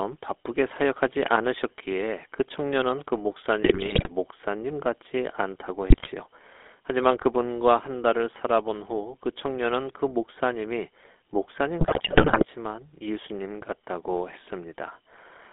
바쁘게 사역하지 않으셨기에 그 청년은 그 목사님이 목사님 같지 않다고 했지요. 하지만 그분과 한 달을 살아본 후 그 청년은 그 목사님이 목사님 같지는 않지만 예수님 같다고 했습니다.